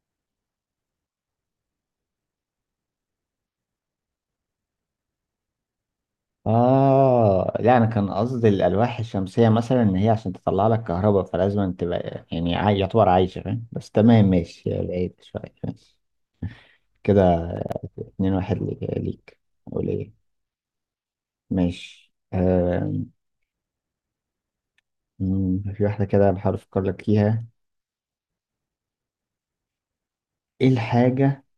اه لا انا كان قصدي الالواح الشمسيه مثلا ان هي عشان تطلع لك كهرباء فلازم تبقى يعني عاي- يعتبر عايشه فاهم بس تمام ماشي بعيد شويه ماشي كده اتنين واحد لي- ليك أقول إيه ماشي آم، مم، في واحدة كده بحاول أفكر لك فيها إيه الحاجة